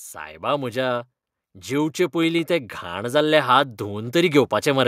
सायबा म्हज्या! जेवचे पयलीं ते घाण जाल्ले हात धुवन तरी घेवपाचे